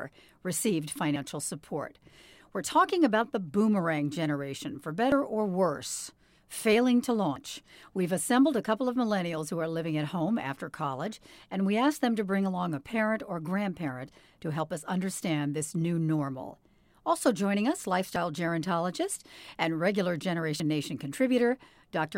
received financial support. We're talking about the boomerang generation, for better or worse failing to launch. We've assembled a couple of millennials who are living at home after college, and we asked them to bring along a parent or grandparent to help us understand this new normal. Also joining us, lifestyle gerontologist and regular Generation Nation contributor, Dr.